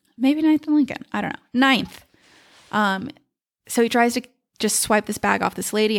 Maybe 9th and Lincoln. I don't know. 9th. Um, so he tries to just swipe this bag off this lady,